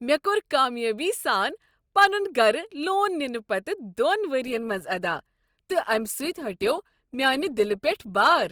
مےٚ کوٚر کامیٲبی سان پنن گرٕ لون ننہٕ پتہٕ دۄن ؤرین منٛز ادا تہٕ امہ سۭتۍ ہٹیوو میانہ دِلہ پٮ۪ٹھ بار۔